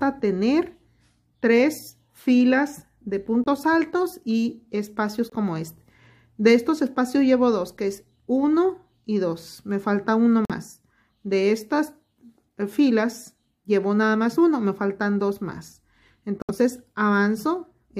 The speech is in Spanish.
tener tres filas de puntos altos y espacios como este. De estos espacios llevo dos, que es uno y dos. Me falta uno más. De estas filas llevo nada más uno, me faltan dos más. Entonces avanzo